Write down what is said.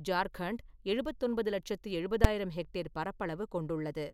ஜார்க்கண்ட் எழுபெத்தொன்பது லெட்சத்தி எழுபதாயிரம் ஹெக்டேர் பரப்பளவு கொண்டுள்ளது.